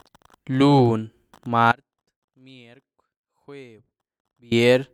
Lun, mart', vier,